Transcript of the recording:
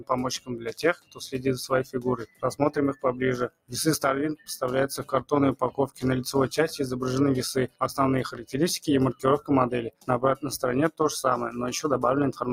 помощником для тех, кто следит за своей фигурой. Рассмотрим их поближе. Весы Starwin поставляются в картонной упаковке. На лицевой части изображены весы, основные характеристики и маркировка модели. На обратной стороне то же самое, но еще добавлена информация